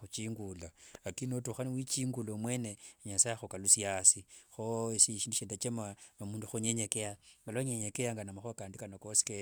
akhuchingula, lakini notukha niwichingula mwene, nasaye akhukalusia asi. Kho esie shindu shindachama, ni mundu khunyenyekea. Nguluonyenyekeanga, namkua kandi kano kosi